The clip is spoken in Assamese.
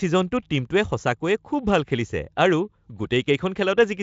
ছিজনটোত টীমটোৱে সঁচাকৈয়ে খুব ভাল খেলিছে আৰু গোটেইকেইখন খেলতে